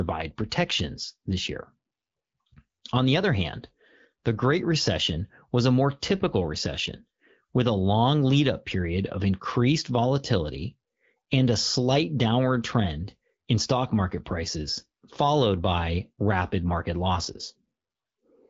provide protections this year. On the other hand, the Great Recession was a more typical recession with a long lead up period of increased volatility and a slight downward trend in stock market prices, followed by rapid market losses.